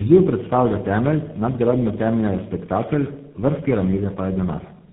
Izziv predstavlja temelj, nadgradnja temelja je spektakel, vrh piramide pa je denar.